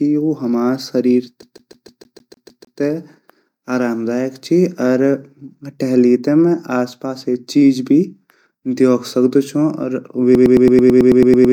यु हमा शरीर ते आराम दायक ची अर टेहली ते मैं आसपासे चीज भी देख सकदु छो अर वेगु टहलैंड